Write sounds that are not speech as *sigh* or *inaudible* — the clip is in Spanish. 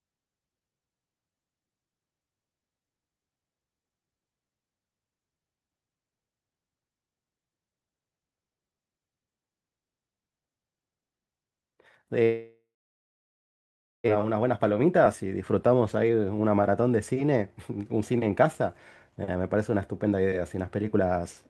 Eh, una- unas buenas palomitas y disfrutamos ahí de una maratón de cine, *laughs* un cine en casa. Eh, me parece una estupenda idea. así unas películas